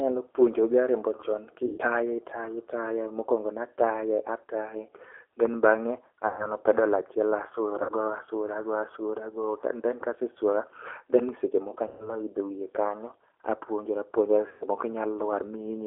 inyalo puonjori riembo chon kitaye ,itaye, itaye. Mokuongo nataye, ataye then bang'e pedal achiel asuora go ,asuora go, asuora go then kasesuora then seche moko idho wiye kanyo apuonjora, moko inya lwar mihinyre